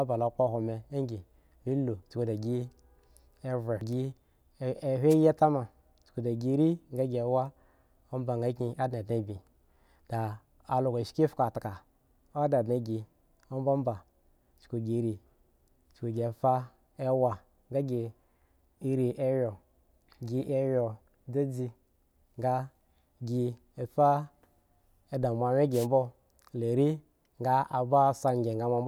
ba lo kpohwo me agi elu chuku dagi evhen. gi ahuse ayi tama gi rii nga gi wa omba nha kyin a dnadne bi ki also shiki fadka ondnadne gi ombaba chuku gi rii chuku fa awa nga chuku gi irii yun dasi ayun dzedze nga gi e fa edn moawyen gi mbo la rii nga aba so angyen nga moa mbo